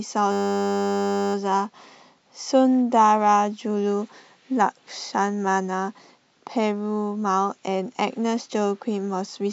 Souza Sundarajulu Lakshmana Perumal and Agnes Joaquim was